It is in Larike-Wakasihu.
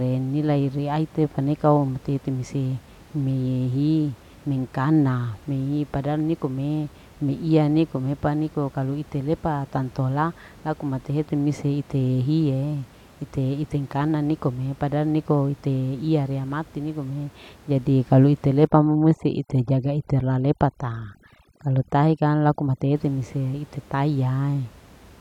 nilai iri aite paneka mati iti mise meie hi mengkana mei pada nikome meia nikome paniko kalu ite lepa tantola laku mate hete mise ite hie ite-ite ingkana nikome pada niko ite iya rea mati nikome jadi kalu ite lepa mumusti ite jaga iter lalepa ta kalu tahe kang laku mate ete mise ite taia.